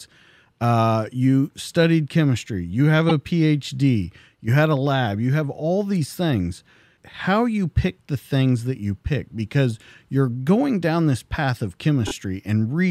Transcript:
Uh, you studied chemistry, you have a PhD, you had a lab, you have all these things. How you pick the things that you pick because you're going down this path of chemistry and